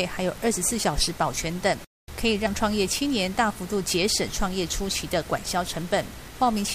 还有二十四小时保全等，可以让创业青年大幅度节省创业初期的管销成本。报名期